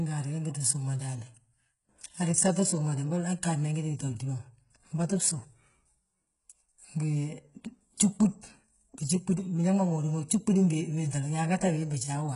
ngaadu we ngitin súm mo ndaani, handi sati suŋi ma, bari han ganti ii ggadi ngiti to díba mo. Mbatu bsu, ngi júɓud, biñaŋ ma ŋóodi mbo júɓudin béeda, yaa ngette wiin bijaa wi